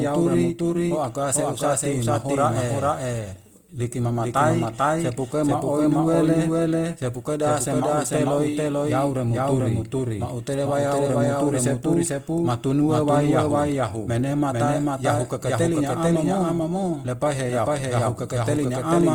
yaure muturi oakese usati mahore'e liki mamatai sapuke maoi nuele sepukeda same utaloi yaure muturi mautele wayaure muturi sepu matunue wai yahu mene mata yahu keketele nyamamo lepaihe yaku yahu keketeli